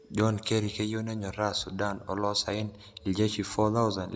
John Kerry keyeu nenyoraa Sudan Olosaen Iljeshi 4000